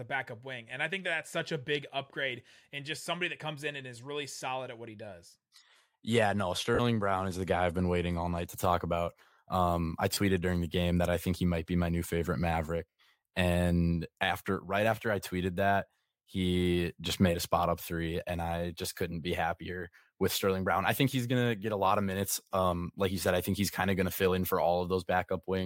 backup wing. And I think that that's such a big upgrade in just somebody that comes in and is really solid at what he does. Yeah, no, Sterling Brown is the guy I've been waiting all night to talk about. Um, I tweeted during the game that I think he might be my new favorite Maverick. And after, right after I tweeted that, he just made a spot up three, and I just couldn't be happier with Sterling Brown. I think he's going to get a lot of minutes. Um, like you said, I think he's kind of going to fill in for all of those backup wings